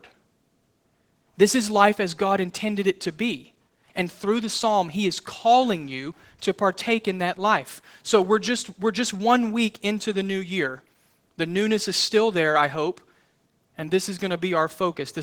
This is life as God intended it to be. And through the psalm, he is calling you to partake in that life. So we're just, we're just one week into the new year. The newness is still there, I hope. And this is going to be our focus this